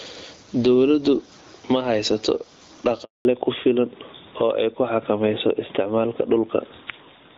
Dawladdu ma haysato dhaqaale ku filan oo ay ku xakamayso isticmaalka dhulka.